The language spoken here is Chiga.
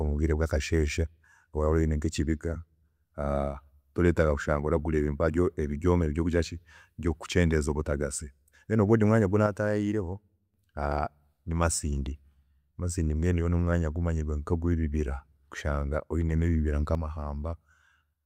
mubwiire bwakasheshe waaba oyine nkekibiga toretaaga kushanga oragura ebi byooma ebyokugiraki, ebyokucendeeza obutagasi, then ogudni mwanya ogu nataayayiireho ni Masindi, Masindi mbwenu gwe nomwanya ogumanyirwe nkogwebibira, kushanga omwaanya gumanyirwe nk'ogwamahamba